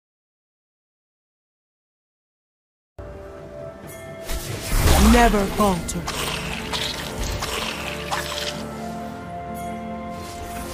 Never falter.